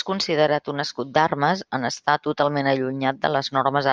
considerat un escut d'armes en estar totalment allunyat de les normes